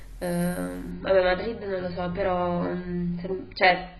ehm, vabbè Madrid non lo so, però mh, sem- cioè,